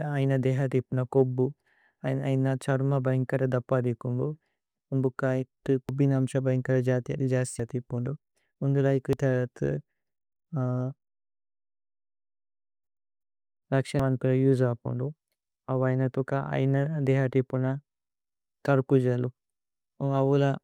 ഐന ദേഹത। ഇപന കോബ്ബു ഐന ഛര്മ ബൈന്കര ദപദിപുന്ദു। ഭ്ഹുവുക ഇത കോബ്ബിന അമ്സ ബൈന്കര ജസ്തി അതിപുന്ദു। ഉന്ദുല ഏകു ശീഥ വതവലമത ലക്സന വന്തോല। ഏകു യുഝപുന്ദു അവ ഇന ഇതുക ഐന ദേഹത ഇപന। തല്കു ജലുപു അവുല